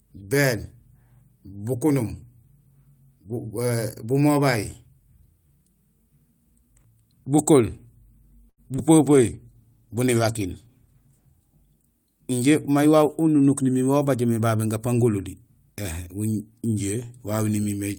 béél, bukunum, bumobay, bukool, bupepeey, bunivakiin; injé may wawu ununuk nimimé wa bajomé babé bapaan gololi; injé wawu nimimé,